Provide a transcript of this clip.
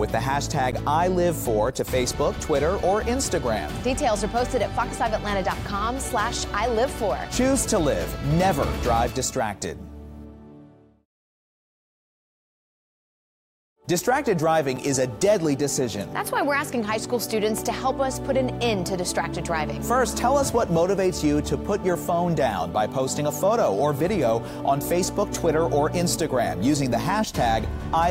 with the hashtag I Live For to Facebook, Twitter, or Instagram. Details are posted at fox5atlanta.com slash I Live For. Choose to live, never drive distracted. Distracted driving is a deadly decision. That's why we're asking high school students to help us put an end to distracted driving. First, tell us what motivates you to put your phone down by posting a photo or video on Facebook, Twitter, or Instagram using the hashtag